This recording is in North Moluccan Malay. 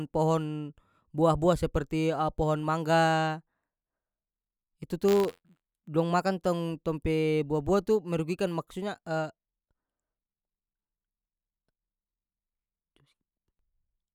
pohon-pohon buah-buah seperti a pohon mangga itu tu dong makan tong- tong pe buah-buah tu merugikan maksudnya